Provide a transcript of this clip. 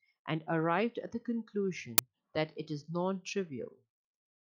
and arrived at the conclusion that it is non-trivial.